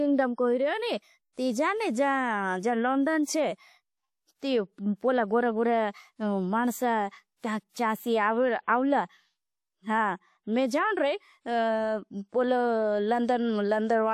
को है नी ती जाने जान जान लंडन छे। ती पोला गड़ा गड़ा मानसा चासी आवला हाँ। में जान रहे पोलो लंडन लंडर